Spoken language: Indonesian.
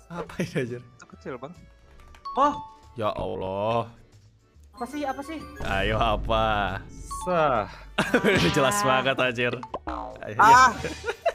Apa ini aja? kecil, Bang. Oh, ya Allah. Apa sih? Apa sih? Ayo apa? Sah. jelas ah. banget anjir. Ah. Iya.